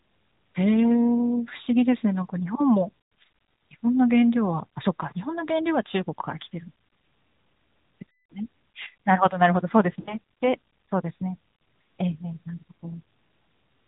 ええ不思議ですね。なんか日本も、日本の原料は、あ、そっか、日本の原料は中国から来てるんですかね。なるほど、なるほど、そうですで、そうですね。ええええなるほど。